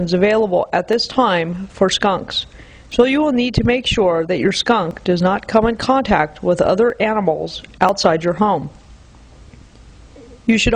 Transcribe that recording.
available at this time for skunks, so you will need to make sure that your skunk does not come in contact with other animals outside your home. You should